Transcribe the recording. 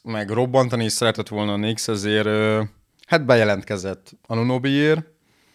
meg robbantani is szeretett volna a Nix, ezért hát bejelentkezett Anunobiért.